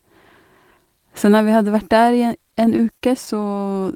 Senn når vi hadde vært der i e en uke, så